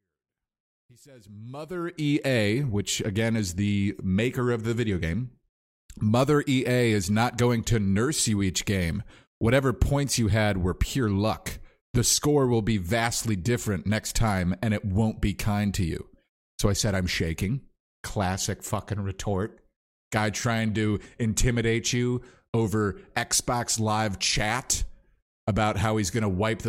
weird. He says Mother EA, which again is the maker of the video game, Mother EA is not going to nurse you each game. Whatever points you had were pure luck. The score will be vastly different next time and it won't be kind to you. So I said, I'm shaking. Classic fucking retort. Guy trying to intimidate you over Xbox Live chat about how he's going to wipe the